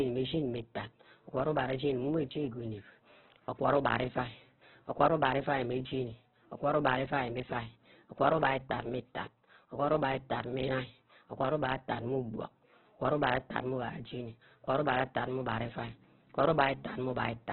jeni mmeh shin meh iuai, ogwod ubara jeni meh shin mmeh itat, ogwod ubara ubara iuai, ogwod ubara iuai mmeh iuai, ogwod ubara itat meh itat, ogwod ubara itat meh inine, ogwod ubara itat meh ubuck, ogwod ubara utat meh ubara jeni, ogwod ubara itat mmeh ubara itat,